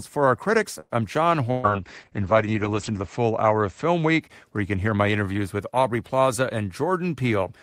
For our critics, I'm John Horn, inviting you to listen to the full hour of Film Week, where you can hear my interviews with Aubrey Plaza and Jordan Peele.